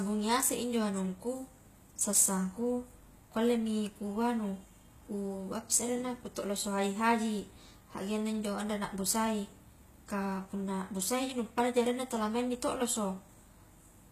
sabungi ase i injo anungku sassangku kuallemi kuanu ku apase arenna ku tolloso haji-haji, haggengna injo anre na busai, kah punna busaiji nu padaji arenna tala maing ni to loso,